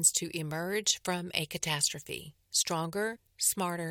to emerge from a catastrophe stronger, smarter,